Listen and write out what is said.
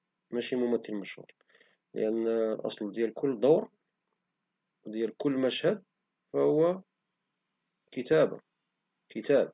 وماشي ممثل مشهور، لأن الأصل ديال كل دور وديال كل مشهد فهو كتابة، كتاب،